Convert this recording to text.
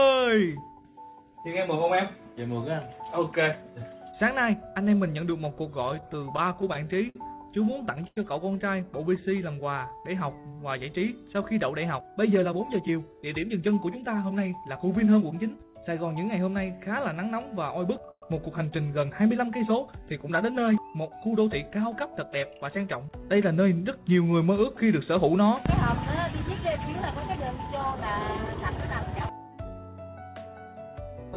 ơi Thiên em mượn không em? Dạ mượn á Ok Sáng nay anh em mình nhận được một cuộc gọi từ ba của bạn Trí Chú muốn tặng cho cậu con trai bộ PC làm quà để học và giải trí sau khi đậu đại học. Bây giờ là 4 giờ chiều, địa điểm dừng chân của chúng ta hôm nay là khu Vinhome quận 9. Sài Gòn những ngày hôm nay khá là nắng nóng và oi bức. Một cuộc hành trình gần 25 cây số thì cũng đã đến nơi, một khu đô thị cao cấp thật đẹp và sang trọng. Đây là nơi rất nhiều người mơ ước khi được sở hữu nó. Cái hộp đó Ôi